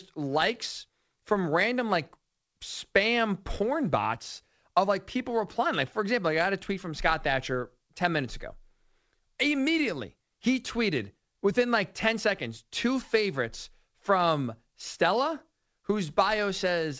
likes from random like spam porn bots of like people replying. Like, for example, like I got a tweet from Scott Thatcher 10 minutes ago. Immediately, he tweeted within like 10 seconds two favorites from Stella, whose bio says,